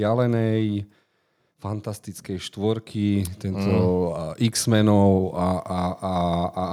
šialenej fantastickej štvorky, tento mm. X-menov a, a, a, a,